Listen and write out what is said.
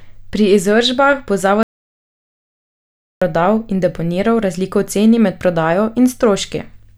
Pri izvršbah bo zavod prodal in deponiral razliko v ceni med prodajo in stroški.